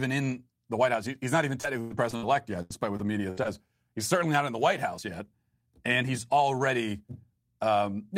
even in the White House. He, he's not even technically the president-elect yet, despite what the media says. He's certainly not in the White House yet. And he's already, um, you